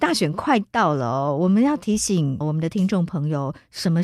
大选快到了，我们要提醒我们的听众朋友，什么